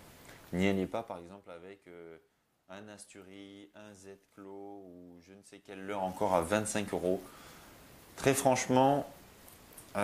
N'y allez pas par exemple avec euh, un Asturi, un Z-Clo ou je ne sais quelle leurre encore à 25 euros. Très franchement,